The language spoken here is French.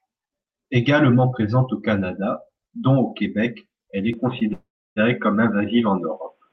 Également présente au Canada, dont au Québec, elle est considérée comme invasive en Europe.